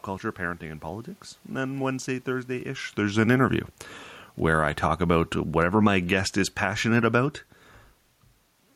culture, parenting, and politics. And then Wednesday, Thursday ish, there's an interview where I talk about whatever my guest is passionate about